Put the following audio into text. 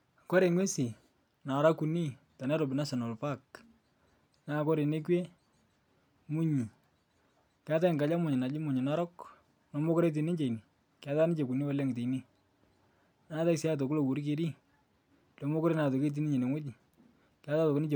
Kore ng'wesi nara kuni te Nairobi National Park naa kore nekwe munyo keatae nkaji emuny naji muny narok nemokure etii ninche ine ketaa ninche kuni oleng' teine, neatae sii aitoki loworu keri lemokure naa toki etii ninye ine ng'oji ketaa atoki ninche